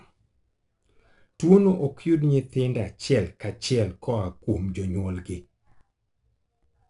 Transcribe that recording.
tuwono ok yud nyithindo achiel kachiel koa kuom jonyuolgi.